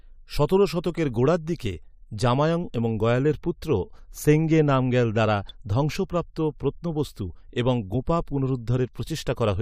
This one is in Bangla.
সতেরো শতকের গোড়ার দিকে জাময়াং এবং গয়ালের পুত্র সেঙ্গে নামগ্যাল দ্বারা ধ্বংসপ্রাপ্ত প্রত্নবস্তু এবং গোঁপা পুনরুদ্ধারের প্রচেষ্টা করা